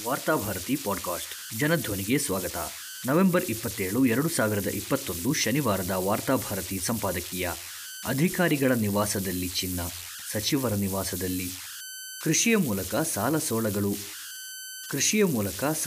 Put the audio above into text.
Varthabharati podcast ಜನಧ್ವನಿಗೆ ಸ್ವಾಗತ November ಇಪ್ಪತ್ತೇಳು ಎರಡು ಸಾವಿರದ ಇಪ್ಪತ್ತೊಂದು ಶನಿವಾರದ ವಾರ್ತಾಭಾರತಿ ಸಂಪಾದಕೀಯ ಅಧಿಕಾರಿಗಳ ನಿವಾಸದಲ್ಲಿ ಚಿನ್ನ ಸಚಿವರ ನಿವಾಸದಲ್ಲಿ ಕೃಷಿಯ ಮೂಲಕ ಸಾಲ ಸೋಲಗಳು ಕೃಷಿಯ ಮೂಲಕ